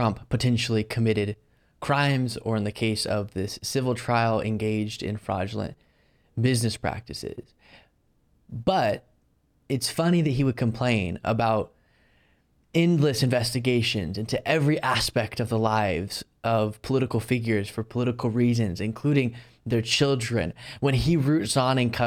Trump potentially committed crimes, or in the case of this civil trial, engaged in fraudulent business practices. But it's funny that he would complain about endless investigations into every aspect of the lives of political figures for political reasons, including their children, when he roots on and